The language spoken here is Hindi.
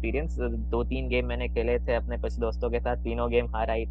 एक्सपीरियंस दो तीन गेम मैंने खेले थे अपने कुछ दोस्तों के साथ तीनों गेम हारा ही था